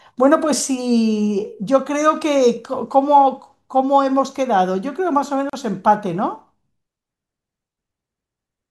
Bueno, pues sí, yo creo que... co- ¿Cómo, cómo hemos quedado? Yo creo más o menos empate, ¿no?